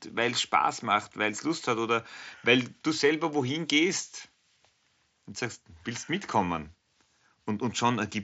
weil es Spaß macht, weil es Lust hat oder weil du selber wohin gehst und sagst, willst mitkommen? Und, und schon ergibt